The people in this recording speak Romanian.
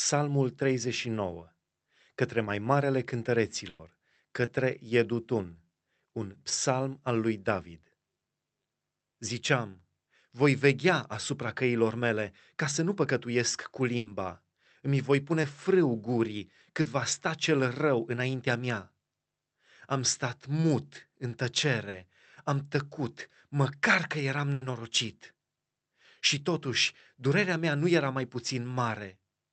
Psalmul 39, către mai marele cântăreților, către Iedutun, un psalm al lui David. Ziceam, voi veghea asupra căilor mele, ca să nu păcătuiesc cu limba. Îmi voi pune frâu gurii, cât va sta cel rău înaintea mea. Am stat mut, în tăcere, am tăcut, măcar că eram nenorocit. Și totuși, durerea mea nu era mai puțin mare